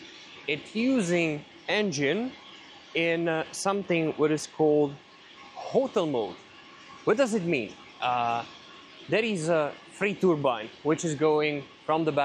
it's using engine in uh, something what is called hotel mode. What does it mean? Uh, there is a free turbine which is going from the back